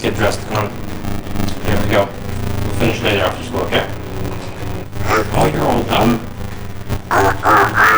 get dressed. Come on. You have to go. We'll finish later after school, okay? Uh. Oh, you're all done? Oh, oh, oh.